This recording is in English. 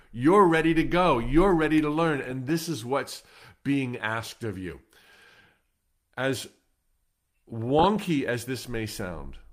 you're ready to go. You're ready to learn and this is what's being asked of you. As wonky as this may sound,